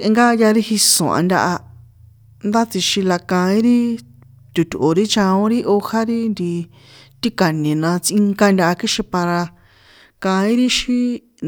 tsakꞌenkáya ri jiso̱n a ntaha, ndá tsixin la kaín ri, to̱tꞌo̱ ri chaon ri ojo ri ntiii, ti ka̱ñe̱ na tsꞌinka ntaha kixin para, kaín ri xí,